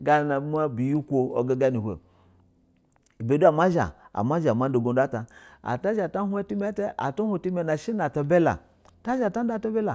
gana na buyi kwo kaga na uhin uba du a mazhɛ mada ugundu ata atanzha ata han utima utima ata utima na shɛ na tu bila tazha tada tubila,